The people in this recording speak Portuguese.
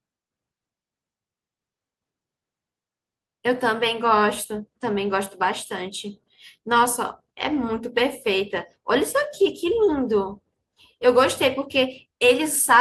Eu também gosto, também gosto bastante. Nossa, é muito perfeita. Olha isso aqui, que lindo. Eu gostei porque eles